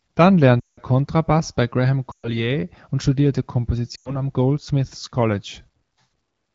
Dann lernte Kontrabass bei Graham Collier und studierte Komposition am Goldsmiths College.